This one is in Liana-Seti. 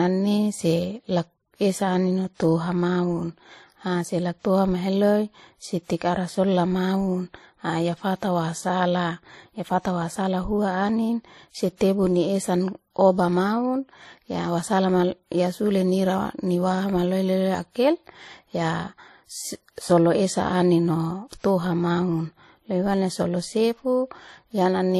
anine se lak esa anino tu hamau ha selak tuham heloy sitik ara solamaun ya wata waha sala efata waha sala hua anin si tebuni esan oba maun ya wasalama ya sule nirani wahama loy loy loy loy akel y solo esa aninno toha mahun, loy huan lesolo sifu ya anainme